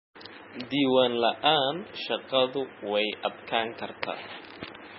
Diiwaan la'aan, shaqadu way adkaan kartaa.